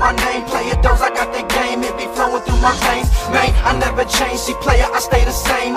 my name, Playa Doze, I got that game. It be flowing through my veins, man. I never change, see player, I stay the same.